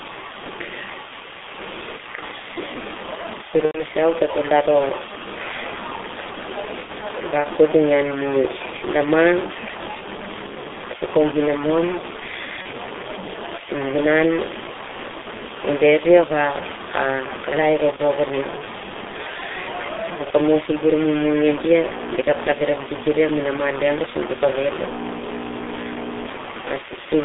surie misa u ta laro vakokoti ngan mi nama sikong ina mon sim vunan u deria va a kalai rovrovorin bu talakiran viritirie mi nama lengo sibu kavelo ar sp